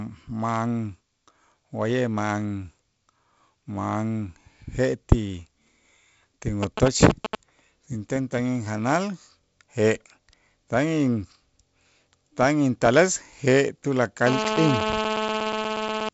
ma'an wa'ye' ma'an ma'an je' ti- tinwotoch inten tan injanal je' tan in tan intales je' tulakal k'in.